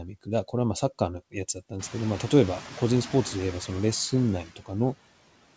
ミックだ。これはまサッカーのやつだったんですけど、まあ、例えば個人スポーツで言えばそのレッスン内とかの